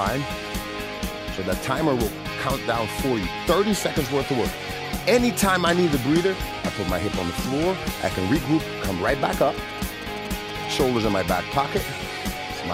fine. So that timer will count down for you. 30 seconds worth of work. Anytime I need a breather, I put my hip on the floor. I can regroup, come right back up. Shoulders in my back pocket.